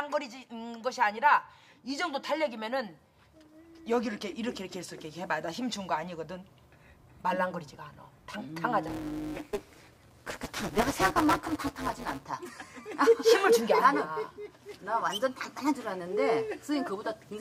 말랑거리는 음, 것이 아니라 이 정도 탄력이면은 여기 이렇게 이렇게 이렇게 해서 이렇게 해봐. 나힘 준 거 아니거든. 말랑거리지가 않아. 탕탕하잖아. 음. 그렇게 탕, 내가 생각한 만큼 탕탕하진 않다. 아, 힘을 준 게 아니야. 나 완전 탄탄한 줄 알았는데 선생님 그보다 굉장히